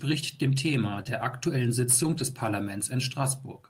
entspricht dem Thema der aktuellen Sitzung des Parlaments in Straßburg.